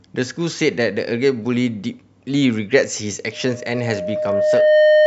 the school said that the alleged bully deeply regrets his actions and has been counselled